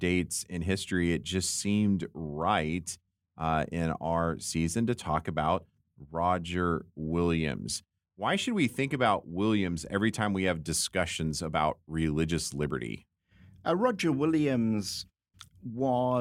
dates in history, it just seemed right uh, in our season to talk about Roger Williams. Why should we think about Williams every time we have discussions about religious liberty? Uh, Roger Williams was